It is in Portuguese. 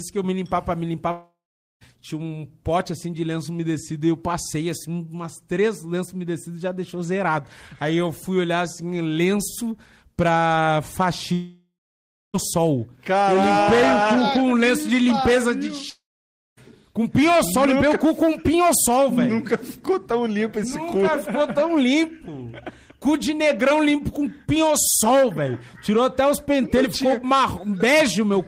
que eu me limpava pra me limpar Tinha um pote assim de lenço umedecido e eu passei assim, umas três lenços umedecidos já deixou zerado. Aí eu fui olhar assim, lenço pra faxina sol. Caralho, eu limpei com, com um lenço de limpeza de chão. Com pinho-sol, limpei o cu com pinho-sol, velho. Nunca ficou tão limpo esse Nunca cu. Nunca ficou tão limpo. cu de negrão limpo com pinho-sol, velho. Tirou até os pentelhos, ficou tinha... mar... bege o meu